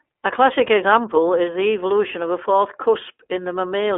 A classic example is the evolution of a fourth cusp in the mammalian